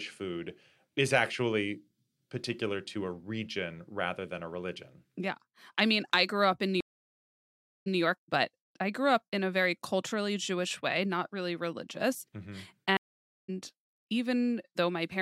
food – is actually particular to a region rather than a religion. Yeah. I mean, I grew up in New York, but I grew up in a very culturally Jewish way, not really religious. Mm-hmm. And even though my